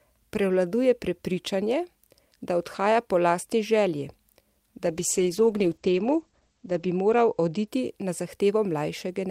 Prevladuje prepričanje, da odhaja po lastni želji, da bi se izognil temu, da bi moral oditi na zahtevo mlajše